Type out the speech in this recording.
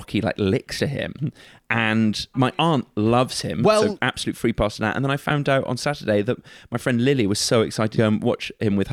rocky like licks to him. And my aunt loves him. Well, so absolute free pass to that. And then I found out on Saturday that my friend Lily was so excited to go and watch him with her